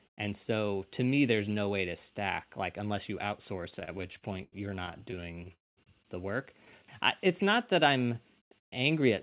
And so to me there's no way to stack like unless you outsource at which point you're not doing the work. I, it's not that I'm angry at